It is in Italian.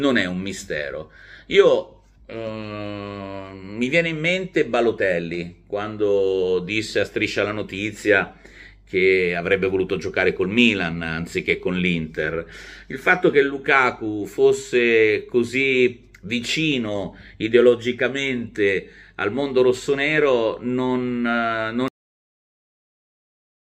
non è un mistero. Io Uh, mi viene in mente Balotelli quando disse a Striscia la notizia che avrebbe voluto giocare col Milan anziché con l'Inter. Il fatto che Lukaku fosse così vicino ideologicamente al mondo rossonero non, eh, non,